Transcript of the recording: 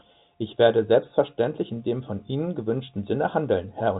Ich werde selbstverständlich in dem von Ihnen gewünschten Sinne handeln, Herr